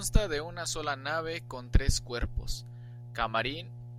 Consta de una sola nave con tres cuerpos, camarín